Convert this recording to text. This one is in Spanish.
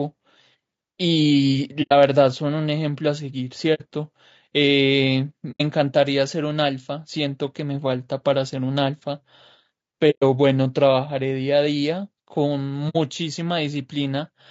y verdad son un ejemplo a seguir, ¿cierto? Eh, me encantaría ser un alfa, siento que me falta para ser un alfa, pero bueno, trabajaré día a día con muchísima disciplina